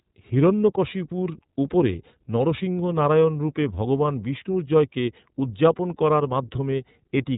হিরণ্যকশিপুর উপরে, নরসিংহ নারায়ণ রূপে ভগবান বিষ্ণুর জয়কে উদ্‌যাপন করার মাধ্যমে, এটি